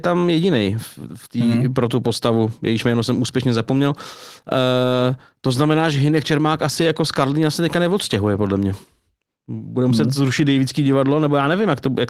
tam jediný v tý, mm. pro tu postavu, jejíž jméno jsem úspěšně zapomněl. E, to znamená, že Hinek Čermák asi jako z Karlína se teďka neodstěhuje, podle mě. Bude muset mm. zrušit Dejvický divadlo, nebo já nevím, jak to, jak